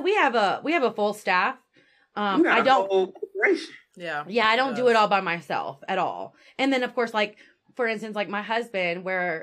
we have a, we have a full staff. Um, I don't. Yeah. Yeah, I don't do it all by myself at all. And then, of course, like for instance, like my husband, where